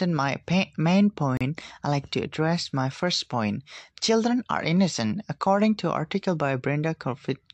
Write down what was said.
my main point, I like to address my first point. Children are innocent. According to article by Brenda Corfitt